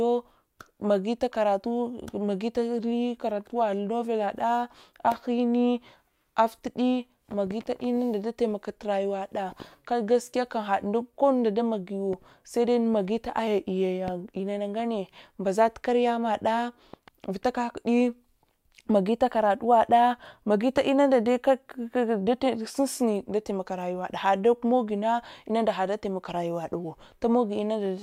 magit takunaghinne afghidi tinunda data moye i yuwada yala gaski kkham haddi nda konnu tamagilawo sede magitutu ayo inaya nana gnanne mbazat takaryamak vitakakdi magita karatuwada magitu inanunda dai sunsuni dataimok rayuwade tamogi inunda akta mok ruyuwada tumogi had